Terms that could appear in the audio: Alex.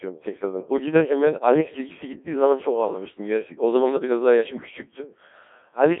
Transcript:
istiyorum tekrardan. O giderken ben Alex'le ikisi gittiği zaman çok ağlamıştım. Gerçek, o zaman da biraz daha yaşım küçüktü. Alex'le